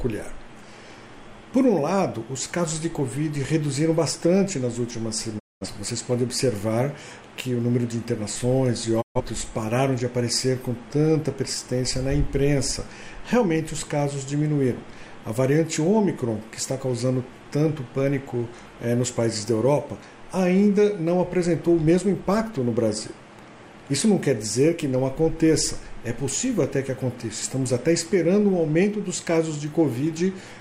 peculiar. Por um lado, os casos de Covid reduziram bastante nas últimas semanas. Vocês podem observar que o número de internações e óbitos pararam de aparecer com tanta persistência na imprensa. Realmente, os casos diminuíram. A variante Omicron, que está causando tanto pânico eh, nos países da Europa, ainda não apresentou o mesmo impacto no Brasil. Isso não quer dizer que não aconteça é possível até que aconteça. Estamos até esperando um aumento dos casos de Covid